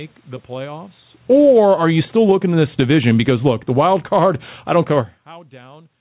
the playoffs? Or are you still looking in this division? Because, look, the wild card, I don't care how down